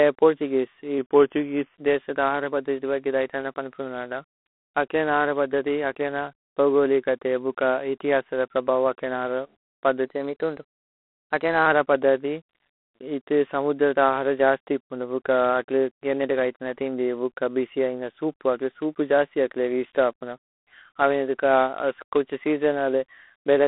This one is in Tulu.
പോര്തുഗേസേ। പോര്തുഗേസേ ദേസ ദ അഹര പദതി। ദൈഥന പനുപ്ലുനന്ദ അക്ലേന അഹര പദതി। അക്ലേന ബോഗോലി കതേ ബുക ഇതി അസര പ്രബഹു। അക്ലേന അഹര പദതി അമിതുന്ദു അക്ലേന അഹര। പദതി ഇതി സമുദ്ര ദ അഹര ജസ്തി ഇപുന്ദു। ഭുക അക്ല ഗേനേതക് ഐഥന ഥിന്ദി ബുക ഭ്ഛി। ന സുപു അക്ല സുപു ജസ്തി അക്ലേഗ ഇസ്ത അപുന। അവിനദുക കോഛ സേഇജനദ